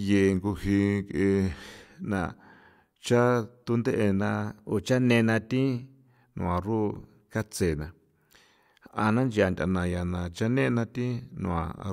ye nguji ng'e na cha tunde'e na o cha nena thi nua arro katse a na nchia nt'a na ya na cha nena thi nua